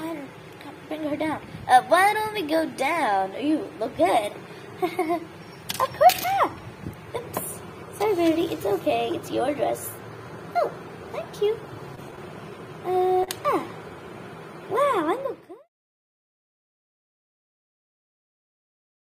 time to bring her down. Uh, why don't we go down? You look good. of course not. Oops. Sorry, Rarity. It's okay. It's your dress. Oh, thank you. Uh, ah. Wow, I look good. It's not done, darling. I think you will